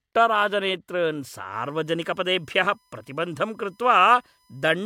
भ्रष्टराजनेतॄन् सार्वजनिकपदेभ्यः प्रतिबन्धं कृत्वा